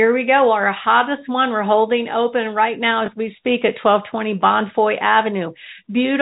we go. Our hottest one we're holding open right now as we speak at 1220 Bonfoy Avenue. Beautiful